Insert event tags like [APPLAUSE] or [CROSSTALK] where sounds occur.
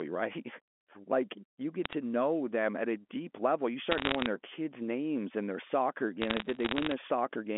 right? [LAUGHS] like you get to know them at a deep level. You start knowing their kids' names and their soccer game. Did they win their soccer game?